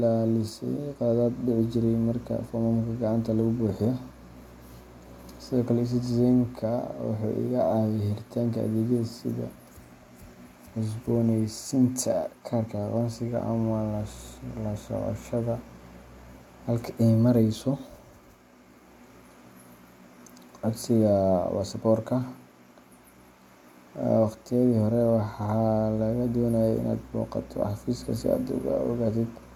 ilaalisay khaladaad dhici jiray marka foomamka gacanta lagu buuxiyo. Sidoo kale, eCitizenka wuxuu iga caawiyay helitaanka adeegyo kale sida cusboonaysiinta kaarka aqoonsiga ama la socoshada halka ay marayso codsiga baasaboorka. Waqtiyadii hore, waxaa lagaa doonayay inaad booqato xafiiska si aad u ogaatid.